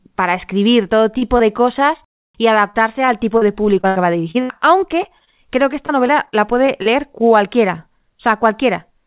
para escribir todo tipo de cosas y adaptarse al tipo de público al que va dirigida, aunque creo que esta novela la puede leer cualquiera. O sea, cualquiera.